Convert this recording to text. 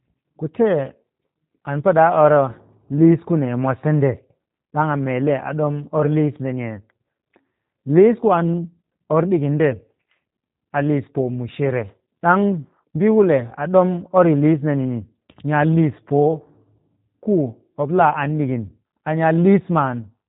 kute an pa ɗaa or a liis kunee mwase nde, ɗang a mee le a ɗom or liis ndeni ee? Liis ku an or ɗikin nde, a liis poo mushere. ɗang mbii ku le a ɗom or yi liis ndeni ni, ni a liis poo ku mop laa an ɗikin. A ni a liis maan